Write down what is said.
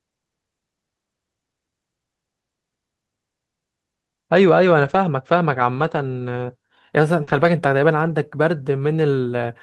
ايوه ايوه انا فاهمك فاهمك عامه يا اصلا خلي بالك انت تقريبا عندك برد من التكييف